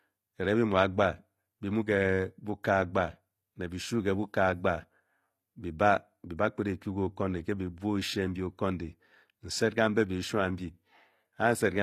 kirenghe bi muu agba. bi-muu ke buka agba ne bi shuu ke buka agba bi-ba. byi- ba kped e-kyu ke okun di. ke bebuo oshie mbe okundi n–sed gambe biishuoo ambe. a–a n–sed